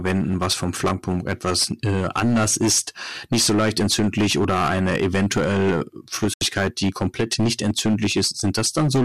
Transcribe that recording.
verwenden, was vom Flankpunkt etwas äh, anders ist, nicht so leicht entzündlich oder eine eventuell Flüssigkeit, die komplett nicht entzündlich ist. Sind das dann so